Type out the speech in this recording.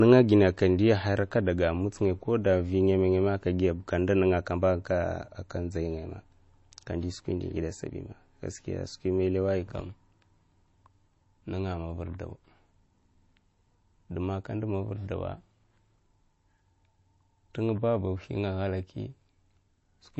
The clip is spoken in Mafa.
ninga gina a, ka ndiya'a, har a' kaga mitsi ngaua koda vhi ngeme ngeme a' ka giyaba kamba ka nzai ngama ka ndi skwi ndi ngide bima ninga'a, mabir da skwi man ilawa yika ninga'a, mavir dawa'a, ndo man ka ndow mavir dawa'a, ting babba nga a, ghalaki skwi